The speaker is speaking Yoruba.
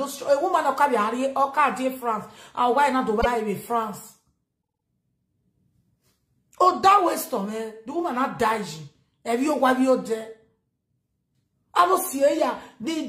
those, a woman, of carry, or carry France. Or why not Dubai with France? Oh, that waste of man. The woman not die. Have you, why you there? I will see ya. The,